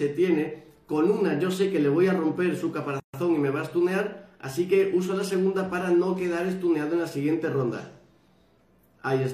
tiene. Con una yo sé que le voy a romper su caparazón y me va a stunear, así que uso la segunda para no quedar stuneado en la siguiente ronda. Ahí